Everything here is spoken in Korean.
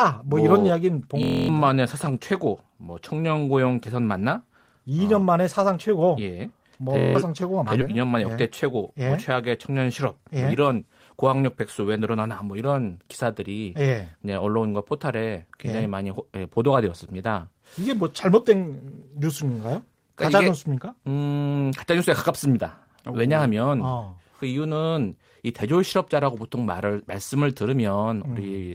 뭐, 뭐 이런 이야기는 본 2년 만에 사상 최고. 뭐 청년 고용 개선 맞나? 2년 어. 만에 사상 최고. 예. 뭐 사상 최고가 많죠. 요새. 2년 만에 예. 역대 뭐 예. 최고. 예. 뭐 최악의 청년 실업. 뭐 예. 뭐 이런 고학력 백수 왜 늘어나나 뭐 이런 기사들이 예. 언론과 포털에 굉장히 예. 많이 호, 예, 보도가 되었습니다. 이게 뭐 잘못된 뉴스인가요? 그러니까 가짜 이게, 뉴스입니까? 음, 가짜 뉴스에 가깝습니다. 어. 왜냐하면 어. 그 이유는 이 대졸 실업자라고 보통 말을 말씀을 들으면 우리